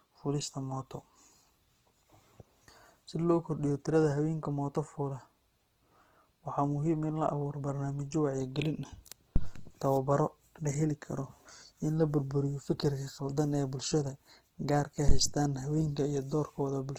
fuulista mooto. Si loo kordhiyo tirada haweenka mooto fuula, waxaa muhiim ah in la abuuro barnaamijyo wacyigelin ah, tababarro la heli karo, iyo in la burburiyo fikirka qaldan ee bulshada qaar ka haystaan haweenka iyo doorkooda